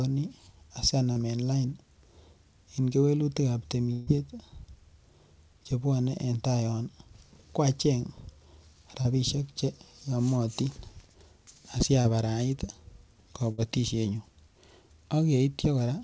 asi anamen lain en kewelutik temisiet chebwone en tai yon ko acheng rabisiek Che yomotin asi abarait kobotisienyun ak yeityo kora